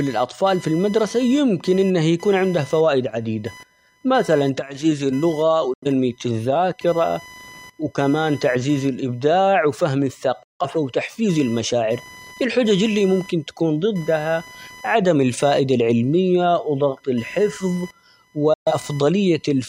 للأطفال في المدرسة يمكن إنه يكون عنده فوائد عديدة ، مثلا :تعزيز اللغة ، وتنمية الذاكرة ،وكمان تعزيز الإبداع ،وفهم الثقافة ،وتحفيز المشاعر الحجج اللي ممكن تكون ضدها عدم الفائدة العلمية ،وضغط الحفظ وأفضلية